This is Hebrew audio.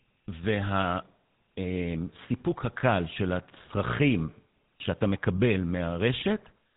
והסיפוק אה, הקל של הצרכים שאתה מקבל מהרשת,